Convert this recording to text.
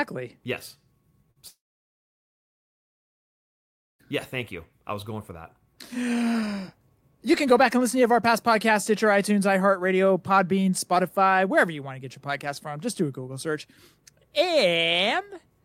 Exactly. Yes. Yeah, thank you. I was going for that. you can go back and listen to any of our past podcasts, Stitcher, iTunes, iHeartRadio, Podbean, Spotify, wherever you want to get your podcast from. Just do a Google search. And